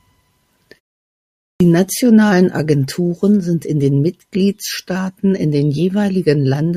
Die nationalen Agenturen sind in den Mitgliedstaaten in den jeweiligen